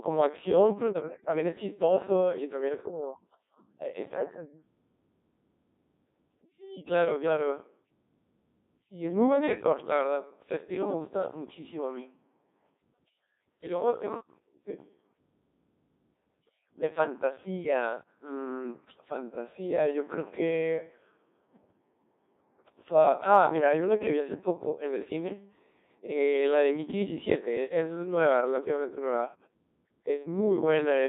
como acción, pero también, también es chistoso y también es como, eh, está, es- sí, claro, claro. Sí, es muy buen director, la verdad. Su estilo me gusta muchísimo a mí. Y luego tiene, un- ti- de fantasía, mm, fantasía, yo creo que... Fuck. Ah, mira, hay una que vi hace poco en el cine. eh, la de Mickey diecisiete, Es nueva, relativamente nueva. Es muy buena